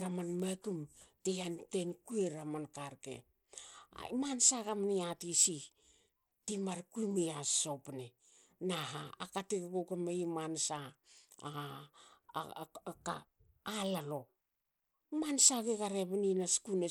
tra makum te yantuie kui era man ka rke. mansa gamni yatisi ti mar kui mia sosopne naha aka ti gmo gmi yi mansa ka a lalo. Mansa gega rebni nas